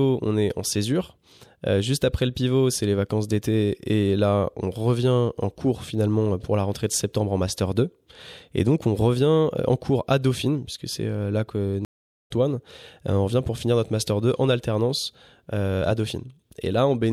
on est en césure. Euh, juste après le pivot, c'est les vacances d'été. Et là, on revient en cours finalement pour la rentrée de septembre en Master 2. Et donc, on revient euh, en cours à Dauphine, puisque c'est là que nous Antoine. on revient pour finir notre Master 2 en alternance à Dauphine. Et là, on